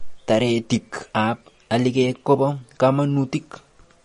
Taretik ab alikek koba kamanutik